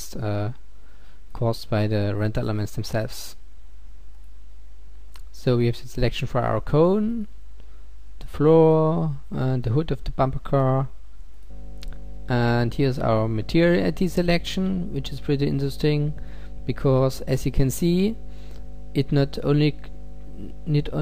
uh, caused by the render elements themselves. So we have the selection for our cone, the floor, and uh, the hood of the bumper car, and here's our material ID selection which is pretty interesting because as you can see it not only it